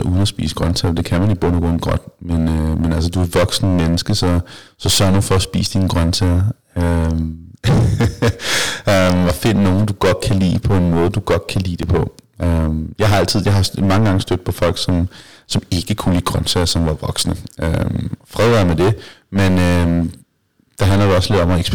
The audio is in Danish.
uden at spise grøntsager. Det kan man i bund og grund godt. Men, øh, men altså, du er et voksen menneske, så, så sørg nu for at spise dine grøntsager. Øhm, øhm, og find nogen, du godt kan lide på en måde, du godt kan lide det på. Øhm, jeg har altid, jeg har mange gange stødt på folk, som, som ikke kunne lide grøntsager, som var voksne. Øhm, fred være med det. Men øhm, der handler det også lidt om at